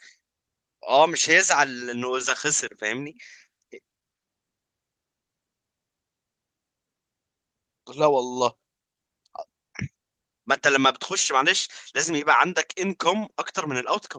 اه مش هيزعل انه اذا خسر فاهمني لا والله ما انت لما بتخش معلش لازم يبقى عندك انكم اكتر من الاوتكم